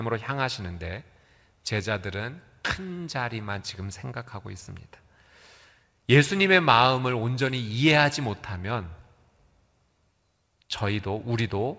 향하시는데 제자들은 큰 자리만 지금 생각하고 있습니다. 예수님의 마음을 온전히 이해하지 못하면 저희도 우리도